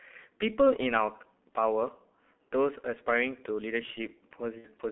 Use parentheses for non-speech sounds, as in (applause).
people in our power those aspiring to leadership (unintelligible)